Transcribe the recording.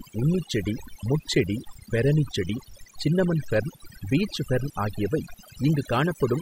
உண்ணிச்செடி, முட்செடி, பெரணி செடி, சின்னமன் ஃபெர்ன், பீச் ஃபெர்ன் ஆகியவை இங்கு காணப்படும்